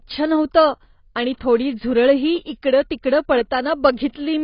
नव्हतं आणि थोडी झुरळंही इकडंतिकडं पळताना बघितली